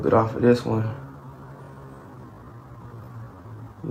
bit off of this one